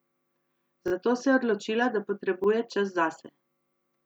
Zato se je odločila, da potrebuje čas zase.